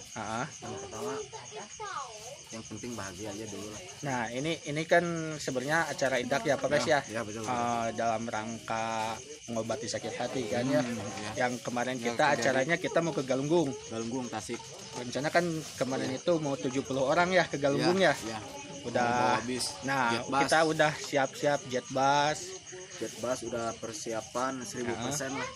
uh yang pertama yang penting bahagia aja dulu lah nah ini ini kan sebenarnya acara ngedadak ya pak Pres iya, ya, ya, ya betul, betul. Uh, dalam rangka mengobati sakit hati kan ya? hmm, ya. ya yang kemarin yang kita terjadi. acaranya kita mau ke Galunggung Galunggung Tasik rencana kan kemarin ya. itu mau 70 orang ya ke Galunggung iya, ya, ya. ya. udah habis nah kita udah siap-siap jet bus Jetbus udah persiapan 1000% nah, lah